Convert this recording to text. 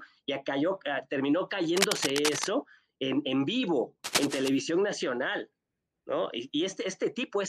y terminó cayéndose eso en, en, vivo, en televisión nacional, ¿no? Y, este, este tipo es